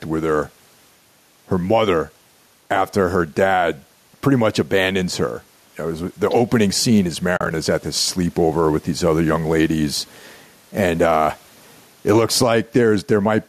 with her her mother after her dad pretty much abandons her. You know, was, the opening scene is Marin is at this sleepover with these other young ladies, and uh, it looks like there's there might